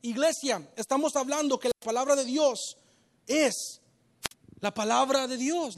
Iglesia, estamos hablando que palabra de Dios es la palabra de Dios.